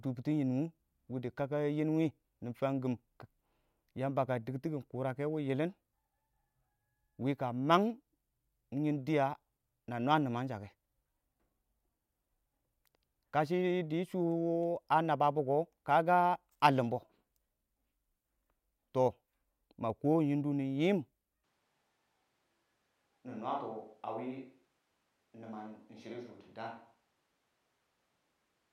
dʊbʊtɔ yɪn wʊ wɪdɪ kaka yɛ yinwi nɪ fangkim yamba kə diktikim kʊrake wɪɪn yɪlɪn wɪɪn kə mang yɪn dɪya kina nwa nimangshakɛ kashɪ dɪ shʊbɔ a nababɔ tɔ makɔ kaga a limbɔ, tɔ ma kɔ yindu nɪ yiim nɪ nwətɔ a wɪɪn nimang shɪdo shʊwɔ dɪ daan